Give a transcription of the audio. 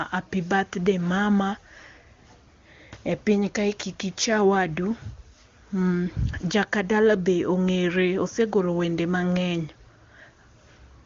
happy birthday mama, e piny ka kik icha wadu. Jakadala be ongere, osegolo wend emangeny,